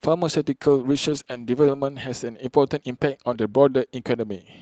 pharmaceutical research and development has an important impact on the broader economy